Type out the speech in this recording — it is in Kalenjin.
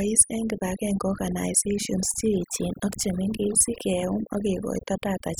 eng kibagenge Organisations che echeen ak che mengeech si keuum akekoito data